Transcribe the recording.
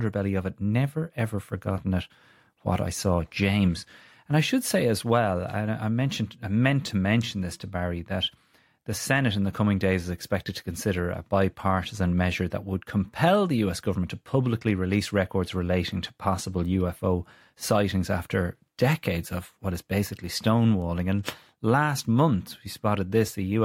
underbelly of it. Never ever forgotten it. What I saw, James. And I should say as well, I mentioned, I meant to mention this to Barry that the Senate in the coming days is expected to consider a bipartisan measure that would compel the US government to publicly release records relating to possible UFO sightings after decades of what is basically stonewalling. And last month, we spotted this the